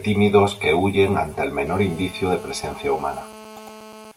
tímidos que huyen ante el menor indicio de presencia humana.